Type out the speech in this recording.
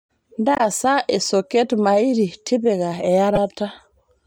ntaasa esoket mairi tipika earata